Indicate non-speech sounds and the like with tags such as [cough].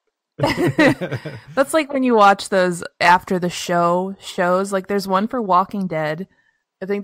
[laughs] That's like when you watch those after the show shows. Like there's one for Walking Dead. I think